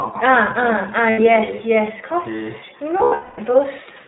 ah ah ah yes yes cause you know like those